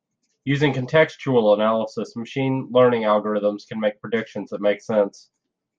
Using contextual analysis, machine learning algorithms can make predictions that make sense.